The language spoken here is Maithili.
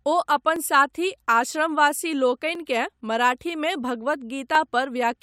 ओ अपन साथी आश्रमवासी लोकनिकेँ मराठीमे भगवद्गीता पर